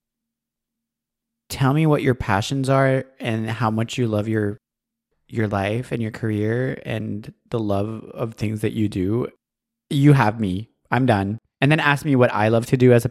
tell me what your passions are and how much you love your your life and your career and the love of things that you do. You have me. I'm done. And then ask me what I love to do as a